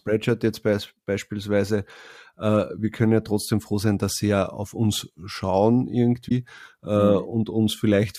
Spreadshirt jetzt be beispielsweise. Äh, wir können ja trotzdem froh sein, dass sie ja auf uns schauen irgendwie äh, mhm. und uns vielleicht